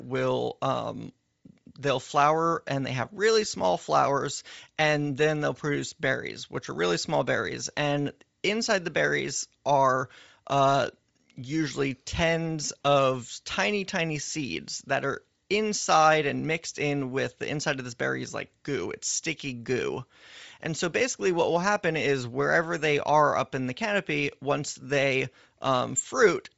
will um, they'll flower and they have really small flowers and then they'll produce berries, which are really small berries. And inside the berries are uh, usually tens of tiny, tiny seeds that are inside and mixed in with the inside of this berry is like goo. It's sticky goo. And so basically, what will happen is wherever they are up in the canopy, once they um, fruit,